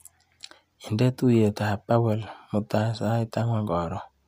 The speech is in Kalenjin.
Inde tuiyet ak Pawel mutai sait angwan karon.